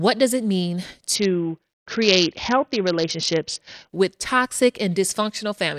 what does it mean to create healthy relationships with toxic and dysfunctional family